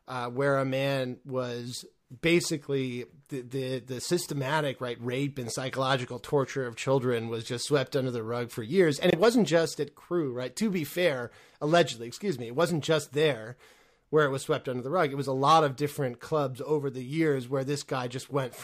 uh, where a man was basically the, the, the systematic right rape and psychological torture of children was just swept under the rug for years and wasn't just at Crewe right to be fair allegedly excuse me it wasn't just there where it was swept under the rug it was a lot of different clubs over the years where this guy just went